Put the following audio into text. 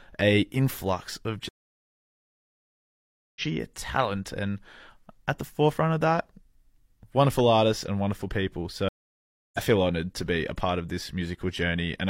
a influx of just sheer talent and at the forefront of that wonderful artists and wonderful people. So feel honored to be a part of this musical journey, and